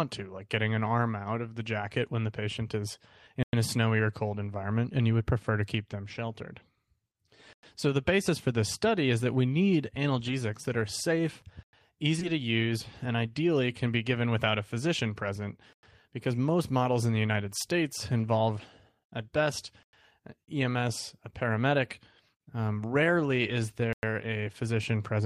to, like getting an arm out of the jacket when the patient is in a snowy or cold environment, and you would prefer to keep them sheltered. So, the basis for this study is that we need analgesics that are safe, easy to use, and ideally can be given without a physician present, because most models in the United States involve, at best, EMS, a paramedic, um, rarely is there a physician present